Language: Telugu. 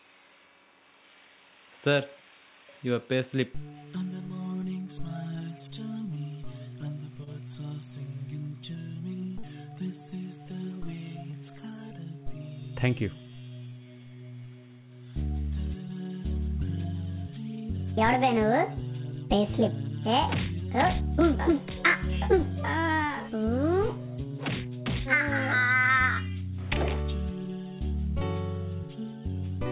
sir your pay slip thank you ఎవడు బే నువ్వు పే స్లిప్ ఏ హలో